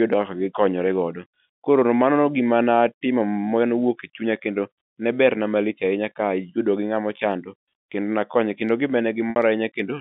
giyud kaka gikonyore godo, koro mano gimanatimo manowuok e chunya kendo neberna malich ahinya ka iyudo gi ng'amochando kendo nakonye kendo gibe negimora ahinya